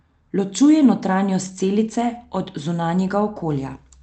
Ločuje notranjost celice od zunanjega okolja.